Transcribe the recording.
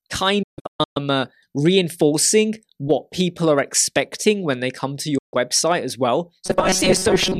kind of um, uh, reinforcing what people are expecting when they come to your website as well. So if I see a social